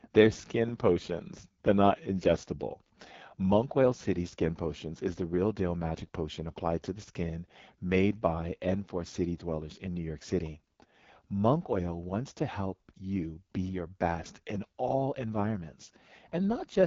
They're skin potions, they're not ingestible. Monk Oil City Skin Potions is the real deal magic potion applied to the skin made by and for city dwellers in New York City. Monk Oil wants to help you be your best in all environments, and not just